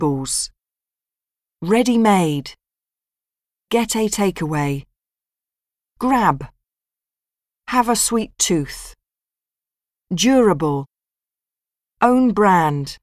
vegetables Ready-made Get a takeaway Grab Have a sweet tooth Durable Own brand